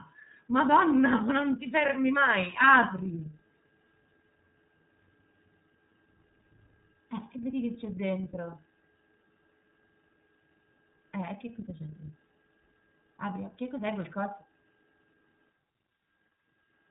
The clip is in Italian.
Madonna, ma non ti fermi mai, apri. Eh, e vedi che c'è dentro. Eh, che cosa c'è dentro? Apri, apri. che cos'è quel coso?